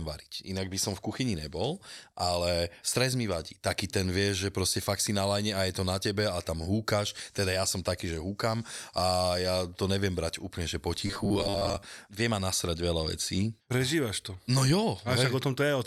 variť, inak by som v kuchyni nebol, ale stres mi vadí. Taký ten vie, že proste fakt si na lajne a je to na tebe a tam húkaš, teda ja som taký, že húkam a ja to neviem brať úplne, že potichu a vie ma nasrať veľa vecí. Prežívaš to. No jo. A však o tom to je, o